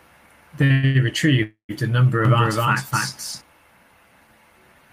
They retrieved a number of artifacts.